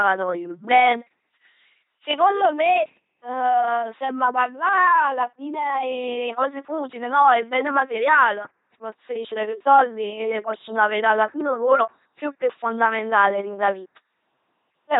ca t' vogliono ben. Secondo me se 'amma parlà alla fine, 'e cose futil no? 'E ben material, t' pozz dicere che 'e sord possono avere alla fine un ruolo più che fondamentale dint 'a vita. Però